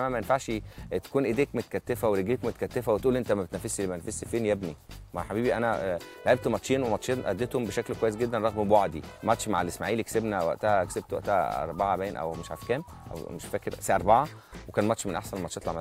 ما ينفعش تكون ايديك متكتفه ورجليك متكتفه وتقول انت ما بتنافسش ما بتنافسش فين يا ابني ما حبيبي انا آه، لعبت ماتشين وماتشين اديتهم بشكل كويس جدا رغم بعدي ماتش مع الاسماعيلي كسبنا وقتها كسبت وقتها أربعة باين او مش عارف كام او مش فاكر سي أربعة وكان ماتش من احسن الماتشات اللي